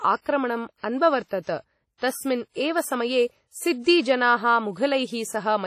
आक्रमणं अन्ववर्तत, तस्मिन् एव समये सिद्दी जनाः मुघलैः सह